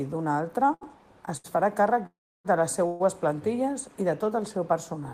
d'una altra, es farà càrrec de les seues plantilles i de tot el seu personal.